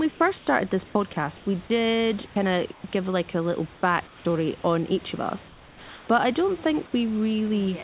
we first started this podcast we did kind of give like a little backstory on each of us but i don't think we really yeah.